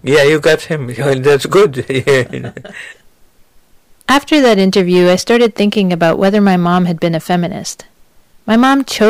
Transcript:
Yeah, you got him. That's good. After that interview, I started thinking about whether my mom had been a feminist. My mom chose